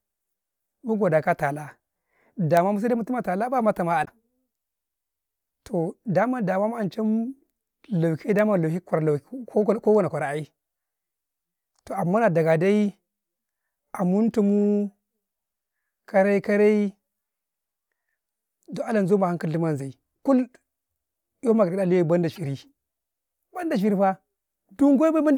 mun goda ka a talah, da ma mutu me, a talah baa, mati me a'laa, toh daman, ancai mu lauke dama lauke dama ka kwarau-ka kwarau ai, ko ɗakwarau ko ɗakwarau ayy, toh amman na daga dai amuntu muu, karai-karai do Allah zama hau kali man zay, kul gargadi wa lewai banda ciri, banda ciri faa,